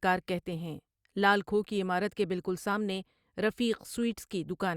سرکار کہتے ہیں لال کھوہ کی عمارت کے بالکل سامنے رفیق سویٹس کی دکان